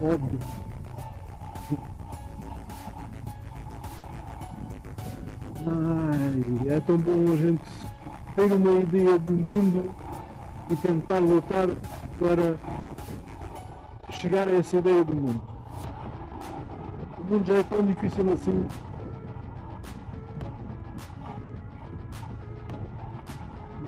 óbvio. Ai, é tão bom a gente ter uma ideia do mundo e tentar lutar para chegar a essa ideia do mundo. O mundo já é tão difícil assim